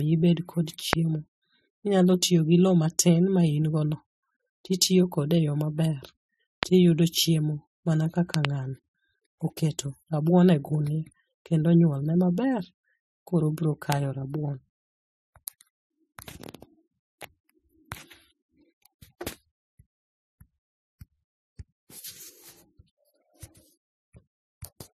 mi ibed kod chiemo. Inyalo tiyo gi low matin ma in go no titiyokode e yo maber tiyudo chiemo mana kaka ng'ano oketo rabuon e ogunia kendo onyuol ne maber. Koro obiro kayo rabuon.